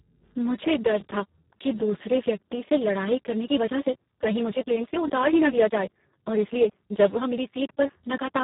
मुझे डर था कि दूसरे व्यक्ति से लड़ाई करने की वजह से कहीं मुझे प्लेन से उतार ही न दिया जाए और इसलिए जब वह मेरी सीट पर लगातार